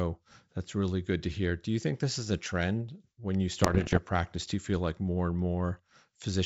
that's really good to hear. Do you think this is a trend when you started your practice? Do you feel like more and more physicians